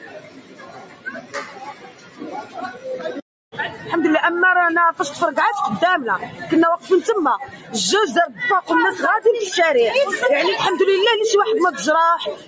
الحمد لله اما رانا فاش تفرقعات قدامنا كنا واقفين تما الجوج دار باق الناس غاديين في الشارع يعني الحمد لله اللي شي واحد ما تجراح